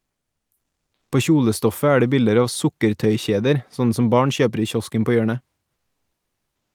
På kjolestoffet er det bilder av sukkertøykjeder, sånne som barn kjøper i kiosken på hjørnet.